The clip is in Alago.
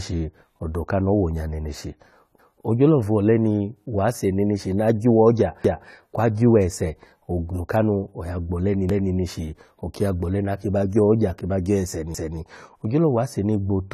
neneshi odoka nu owo onya neneshi. Ogyolo vole ni wase neneshi na agyuwa ogya kwa agyuwa ese, odoka nu oya gbole neneshi, okiya gbole ni aki ba gyuwa ogya ki ba gyuwa ese ni. Ogyolo wase ni gbotu